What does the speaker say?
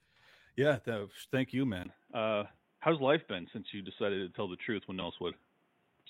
Yeah, thank you, man. Uh, how's life been since you decided to tell the truth when else would?